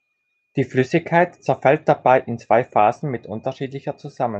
Die Flüssigkeit zerfällt dabei in zwei Phasen mit unterschiedlicher